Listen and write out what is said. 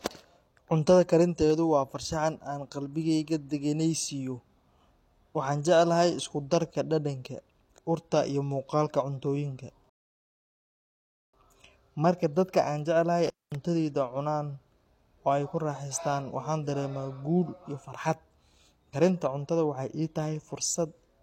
Cuntada karinteedu waa farshaxan aan qalbigayga degganaysiiyo. Waxaan jeclahay isku darka dhadhanka, urta iyo muuqaalka cuntooyinka. Marka dadka aan jecelahay cuntadayda cunaan oo ay ku raaxeystaan, waxaan dareemaa guul iyo farxad. Karinta cuntada waxay ii tahay fursad